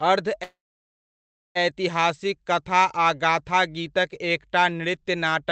अर्ध ऐतिहासिक कथा आ गाथा गीतक एकटा नृत्य नाटक